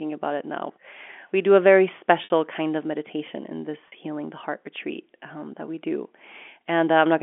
about it now we do a very special kind of meditation in this healing the heart retreat um, that we do. And uh, I'm not